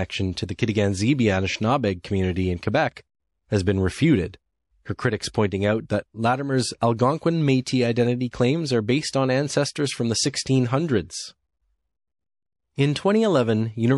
connection to the Kitigan Zibi Anishinaabeg community in Quebec has been refuted, her critics pointing out that Latimer's Algonquin Metis identity claims are based on ancestors from the 1600s. In 2011,